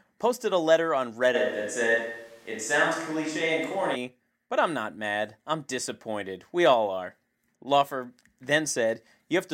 posted a letter on Reddit that said, It sounds cliche and corny, but I'm not mad. I'm disappointed. We all are. Lawfer then said, You have to